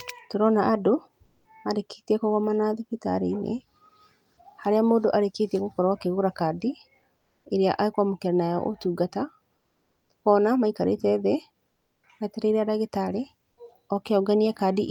tũrona andũ marĩkĩtie kũgomana thibitarĩ-inĩ, harĩa mũndũ arĩkĩtie gũkorwo akĩgũra kandi ĩrĩa ekwamũkĩra nayo ũtungata, kuona maikarĩte thĩ metereire ndagĩtarĩ oke onganie kandi